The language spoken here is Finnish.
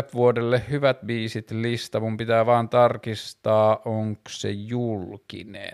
vuodelle hyvät biisit lista. Mun pitää vaan tarkistaa, onko se julkinen.